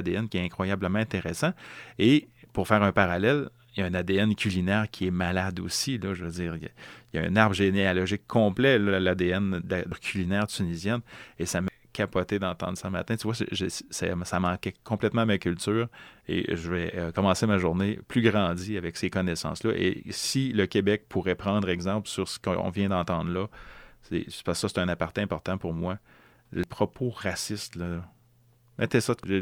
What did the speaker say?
d'ADN qui est incroyablement intéressant. Et pour faire un parallèle, il y a un ADN culinaire qui est malade aussi. Là, je veux dire, il y a un arbre généalogique complet, l'ADN de, culinaire tunisienne, et ça me capoter d'entendre ça matin. Tu vois, ça manquait complètement à ma culture et je vais euh, commencer ma journée plus grandie avec ces connaissances-là. Et si le Québec pourrait prendre exemple sur ce qu'on vient d'entendre là, c'est parce que ça, c'est un aparté important pour moi. propos racistes, là, mettez ça de